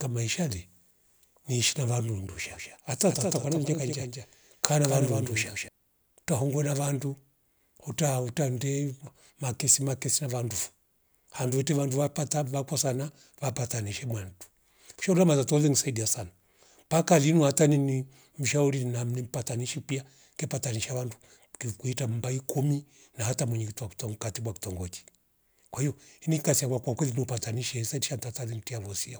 maishale ni ishi na vandu ndundusha hata tata kananwe nje kainjia karevandu ndundusha tahungu na vandu uta- utande makesi makesi na vandufu handu wete vandu wapata vakosana vapatanishi mwantu sheurama zatoli nksaidia sana mpaka linu ata ningini mshauri na nimpatanihi pia ke patanisha wandu ngiv kuita mbai kumi na hata mwenye twakutoa mkatibu wa kitongoji kwa hio ini kasi yakwa kweli ni upatinishi yechia atatali limtia bosia